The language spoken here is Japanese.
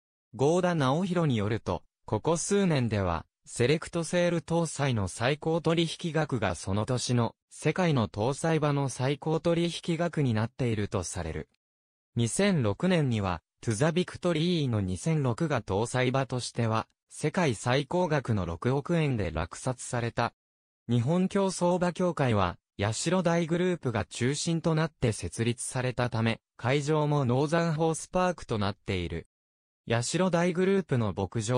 合田直弘によると、ここ数年では、セレクトセール搭載の最高取引額がその年の世界の搭載場の最高取引額になっているとされる。2006年には、トゥザビクトリーの2006が搭載場としては、世界最高額の6億円で落札された。日本競争場協会は、八代大グループが中心となって設立されたため、会場もノーザンホースパークとなっている。代大グループの牧場